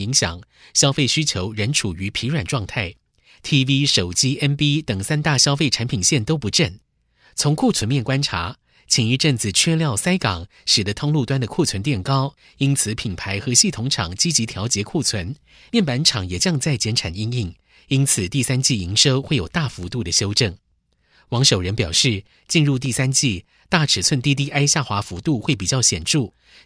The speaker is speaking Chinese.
影响，消费需求仍处于疲软状态。T V 手机、M B 等三大消费产品线都不振。从库存面观察，前一阵子缺料塞港，使得通路端的库存垫高，因此品牌和系统厂积极调节库存，面板厂也将再减产阴应，因此第三季营收会有大幅度的修正。王守仁表示，进入第三季。大尺寸 DDI 下滑幅度会比较显著，